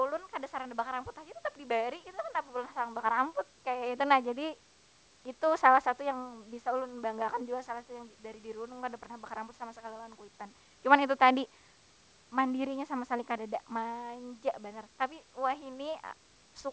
ulun kada sarana bakaramput ajin tetap dibari kaytu nah. Kenapa pulang sarana bakaramput? Kaya itu nah. Jadi, itu salah satu yang bisa ulun banggakan jua, salah satu yang dari diri ulun yang kada pernah bakaramput sama sakali lawan kuitan. Cuman itu tadi, mandirinya sama sekali kadeda, manja banar. Tapi wahini